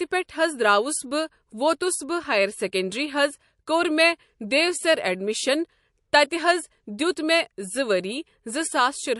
پٮ۪ٹھ حظ دراوُس بہٕ ووتُس بہٕ ہایرسیکنٛڈری حظ کوٚر مےٚ دیوسر اٮ۪ڈمِشن تتہِ حظ دیت مےٚ زٕ ؤری زٕ ساس